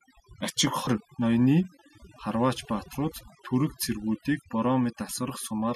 Ачигхори ноёны харваач баатрууд түрэг цэргүүдийг бороо мэт асгарах сумаар